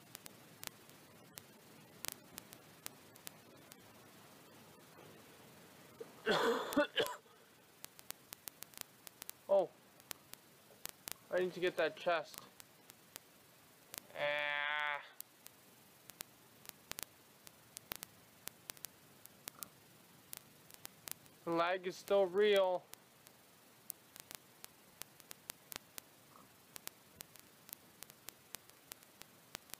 oh. I need to get that chest. Ah. The lag is still real.